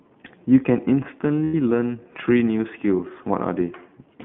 you can instantly learn three new skills what are they